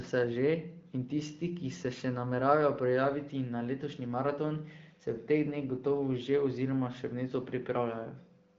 se že, in tisti, ki se še nameravajo prijaviti na letošnji maraton, se v teh dneh gotovo že oziroma še vneto pripravljajo.